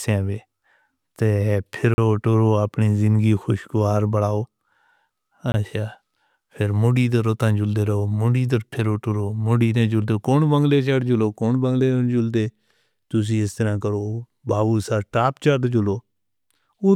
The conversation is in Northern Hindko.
پیسیاں دے، تے پھر او ٹورو اپنی زندگی خوشگوار بڑھاؤ، پھر مڑی در ٹورو، مڑی نے جڑ دے، کون بنگلے چڑ جولو، کون بنگلے نے جڑ دے، تسی اس طرح کرو، بابو سا ٹاپ چڑ جولو، او